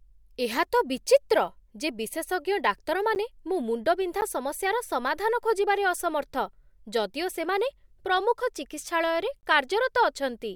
ଏହା ତ ବିଚିତ୍ର, ଯେ ବିଶେଷଜ୍ଞ ଡାକ୍ତରମାନେ ମୋ ମୁଣ୍ଡବିନ୍ଧା ସମସ୍ୟାର ସମାଧାନ ଖୋଜିବାରେ ଅସମର୍ଥ, ଯଦିଓ ସେମାନେ ପ୍ରମୁଖ ଚିକିତ୍ସାଳୟରେ କାର୍ଯ୍ୟରତ ଅଛନ୍ତି!